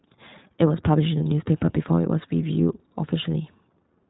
IT was published in the newspaper before IT was revealed officially